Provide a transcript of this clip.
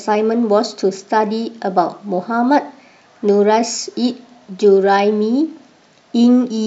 assignment was to study about Mohammad Nurrasyid Juraimi Ying E